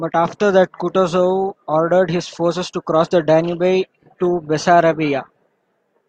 But after that Kutuzov ordered his forces to cross the Danube to Bessarabia.